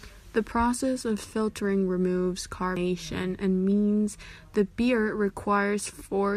The process of filtering removes carbonation and means the beer requires force